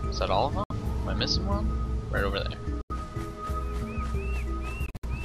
Is that all of them? Am I missing one? Right over there.